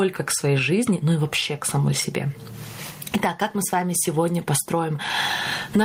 только к своей жизни, но и вообще к самой себе. Итак, как мы с вами сегодня построим